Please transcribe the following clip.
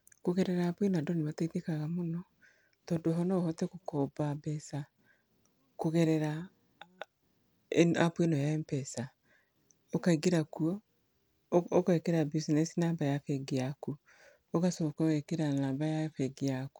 Kũgerera apu ĩno andũ nĩmataithĩkaga mũno, tondũ oho noũhote gũkomba mbeca kũgerera apu ĩno ya mpesa. ũkaingĩra kuo, ũgekĩra business number ya bengi yaku, ũgacoka ũgekĩra namba ya bengi yaku,